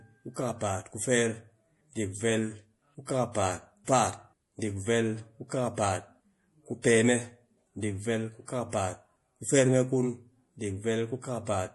ku kakapaat ku feer, dik vel ku kakapaat ku paat, dik vel ku kakapaat ku peme, dik vel ku kakapaat ku feer mee kun, dik vel ku kakapaat